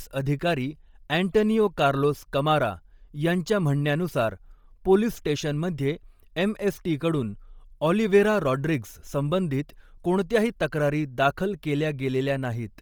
अधिकारी Antonio Carlos Camara यांच्या म्हणण्यानुसार, पोलीस स्टेशनमध्ये एम.एस.टी कडून ऑलिव्हेरा रॉड्रिग्स संबंधित कोणत्याही तक्रारी दाखल केल्या गेलेल्या नाहीत.